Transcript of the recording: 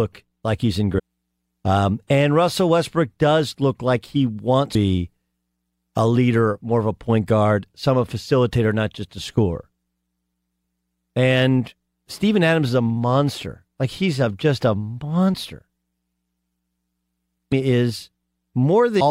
look like he's in great Um, and Russell Westbrook does look like he wants be a leader, more of a point guard, some a facilitator, not just a scorer. And Steven Adams is a monster. Like he's a, just a monster. is more than all